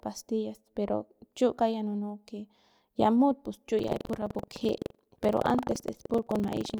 pastillas pero chu kauk nunu que ya mut pus chu ya es pur rapu kje pero antes es pur con maex